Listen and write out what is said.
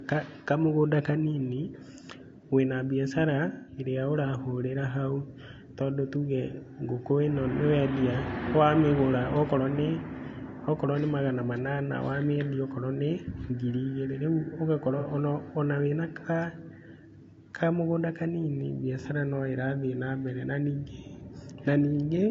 kamũgũnda kanini, wĩna mbiacara ĩrĩa ũrahũrĩra hau, tondũ tuge ngũkũ ĩno wendia, wamĩgũra okorwo nĩ magana manana wamĩendi okorwo nĩ ngiri igĩrĩ. Rĩu ũgakorwo ona wĩna kamũgũnda kanini mbiacara no ĩrathiĩ na mbere, na ningĩ na ningĩ,